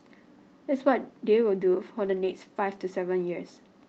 that's what they will do for the next five to seven years